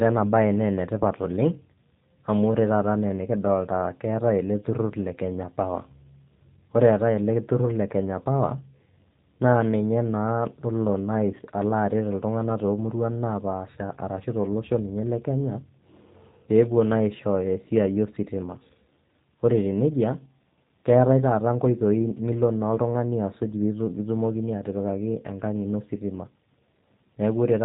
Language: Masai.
enabae na enetipat oleng amu ore taata kidolta keetae eleturur le kenya power ore eetae eleturur le Kenya power naa ninye naaa olo aret ltunganak tomuruan napaasha pepuo aishooyo ositima ore etiu nejia keetae nai nkoitoi nilo oltungani asuk pekipikakini enkang ino ositima neaku ore